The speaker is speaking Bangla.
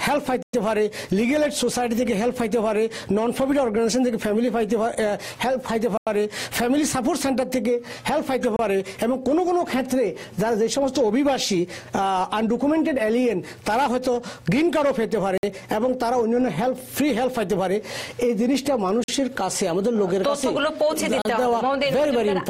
হেল্প পাইতে পারে লিগেল এড সোসাইটি থেকে হেল্প পাইতে পারে নন প্রফিট অর্গানাইজেশন থেকে ফ্যামিলি পাইতে হেল্প পাইতে পারে ফ্যামিলি সাপোর্ট সেন্টার থেকে হেল্প পাইতে পারে এবং কোনো কোনো ক্ষেত্রে যারা যে সমস্ত অভিবাসী আনডকুমেন্টেড এলিয়েন তারা হয়তো গ্রিন কার্ডও পেতে পারে এবং তারা অন্য অন্য হেল্প ফ্রি হেল্প পাইতে পারে এই জিনিসটা মানুষের কাছে আমাদের লোকের কাছে পৌঁছে দিতে হবে